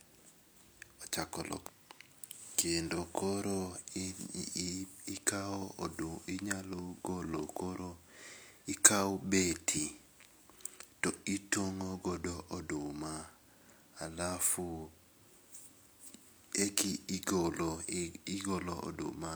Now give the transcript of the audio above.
kendo koro ikawo oduma inyalo golo koro, ikawo beti to itong'o godo oduma, alafu eki igolo oduma